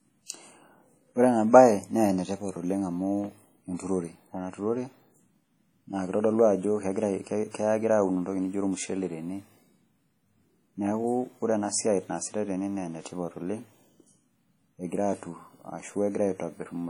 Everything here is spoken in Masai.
Ore enabaye naa enetipat oleng' amu enturore, orena turore naakeitodolu ajo kegirai aun intoki nijo olmushele tene. Neaku enasiai naasitai tene neenetipat oleng' egirai aturr aashu egirai aitobirr